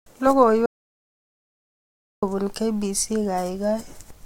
Logoiwek kobun K.B.C kaikai